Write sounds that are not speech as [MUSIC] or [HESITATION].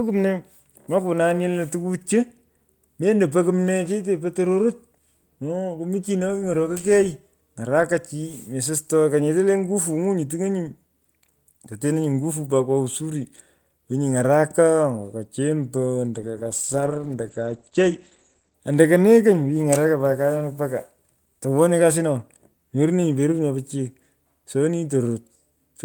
kumnee. Mokunon nye lo tukuchi. mendo po kumnee chete po tororot. Nyo kmichino kuny’orokoikoi. ny’araka chi. mesosta nyete le nyuvu ny’u nyi ting’enyi. [HESITATION] totenenyi pat nyuvu kwa usuri. Winyi ny’araka. ko chembo ando ko kasar. ando ko achei amdo kene kony. wii ny’araka paut mpaka tokuwonyi kasinoni. Nyorunenyi perur nmyo pichiy. soyoninyi tororot.